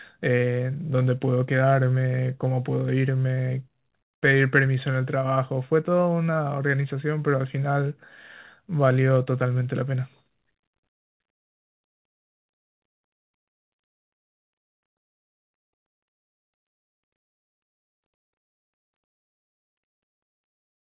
eh, dónde puedo quedarme, cómo puedo irme, pedir permiso en el trabajo. Fue toda una organización, pero al final valió totalmente la pena.